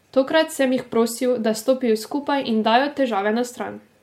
Tokrat sem jih prosil, da stopijo skupaj in dajo težave na stran.